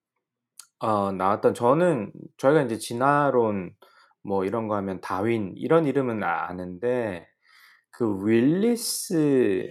어, 나왔던 저는 저희가 이제 진화론 뭐 이런 거 하면 다윈 이런 이름은 아, 아는데 그 윌리스